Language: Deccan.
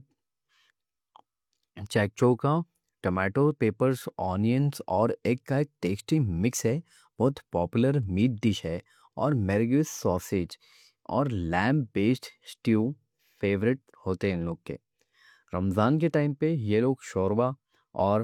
"شک شوکا"، ٹومیٹو، پیپرز، آنینز کا ایک ٹیسٹی مکس رہتا۔ بہت پاپولر میٹ ڈِشز میں "میرگیز سوسیج" اور لیم بیسڈ سٹو فیورٹ رہتے۔ رمضان کے ٹائم پہ یہ لوگ "شوربہ" اور